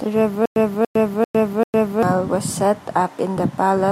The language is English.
The Revolutionary Tribunal was set up in the Palace